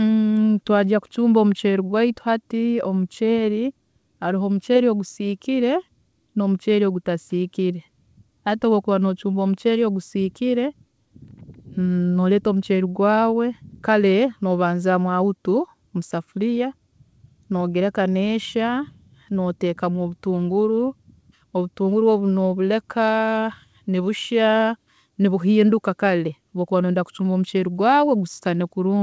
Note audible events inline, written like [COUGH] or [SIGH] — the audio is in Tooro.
[HESITATION] Twajya kucumba omuceeri gwiitu hati, omuceeri, haroho omuceeri ogusiikire nomuceeri ogutasiikire. Hati obu okuba notcuumba omuceeri ogusiikire, [HESITATION] noreeta omuceeri gwaawe, kare nobanzamu awutu musafuriya, nogileka neshya, noteekamu obutunguru, obutunguru obu nobureka nibushya, nibuhinduka kare, obu okuba noyenda kucumba omuceeri gwaawe gwisane kurungi,